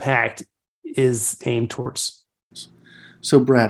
impact is aimed towards. So, Brad,